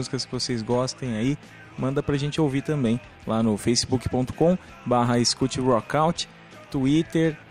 músicas que vocês gostem aí. Manda pra gente ouvir também lá no facebook.com barra escute rockout, Twitter